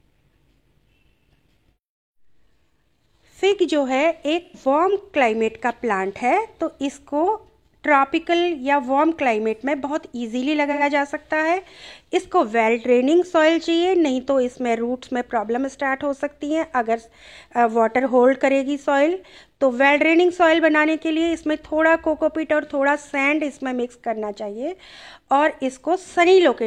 fig जो है एक वार्म क्लाइमेट का प्लांट है तो इसको ट्रॉपिकल या वार्म क्लाइमेट में बहुत इजीली लगाया जा सकता है इसको वेल ड्रेनिंग सॉइल चाहिए नहीं तो इसमें रूट्स में प्रॉब्लम स्टार्ट हो सकती हैं अगर वाटर होल्ड करेगी सॉइल तो वेल ड्रेनिंग सॉइल बनाने के लिए इसमें थोड़ा कोकोपीट और थोड़ा सैंड इसमें मिक्स करना चाहिए और इसको सनी लोकेशन